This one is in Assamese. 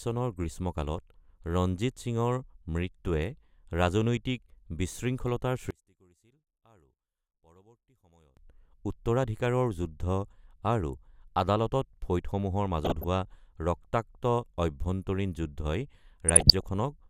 চনৰ গ্ৰীষ্মকালত ৰঞ্জিত সিঙৰ মৃত্যুৱে ৰাজনৈতিক বিশৃংখলতাৰ সৃষ্টি কৰিছিল আৰু পৰৱৰ্তী সময়ত উত্তৰাধিকাৰৰ যুদ্ধ আৰু আদালতত ফৈদসমূহৰ মাজত হোৱা ৰক্তাক্ত আভ্যন্তৰীণ যুদ্ধই ৰাজ্যখনক